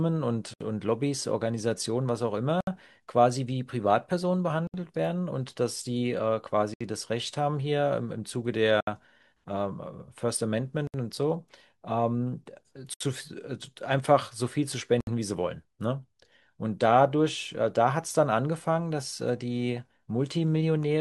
und, und Lobbys, Organisationen, was auch immer, quasi wie Privatpersonen behandelt werden und dass die äh, quasi das Recht haben hier im, im Zuge der ähm, First Amendment und so, ähm, zu, äh, einfach so viel zu spenden, wie sie wollen. Ne? Und dadurch, äh, da hat es dann angefangen, dass äh, die Multimillionäre,